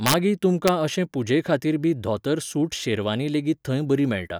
मागीं तुमकां अशे पुजेखातीर बी धोतर सूट शेरवानी लेगीत थंय बरी मेळटा